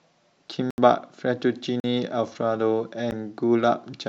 Kimbap Fettuccine Alfredo and Gulab